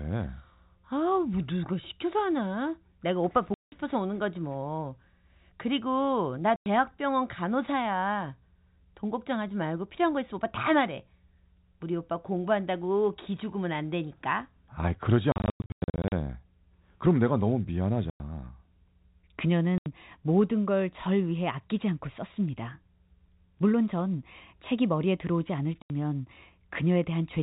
돼. 아, 뭐 누가 시켜서 하나? 내가 오빠 보고 싶어서 오는 거지 뭐. 그리고 나 대학병원 간호사야. 돈 걱정하지 말고 필요한 거 있으면 오빠 다 말해. 우리 오빠 공부한다고 기 죽으면 안 되니까. 아이, 그러지 않아도 돼. 그럼 내가 너무 미안하잖아. 그녀는 모든 걸 절 위해 아끼지 않고 썼습니다. 물론 전 책이 머리에 들어오지 않을 때면 그녀에 대한